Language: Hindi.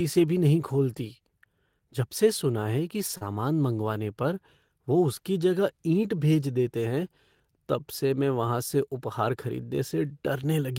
से भी नहीं खोलती। जबसे सुना है कि सामान मंगवाने पर वो उसकी जगह ईंट भेज देते हैं तबसे मैं वहाँ से उपहार खरीदने से डरने लगी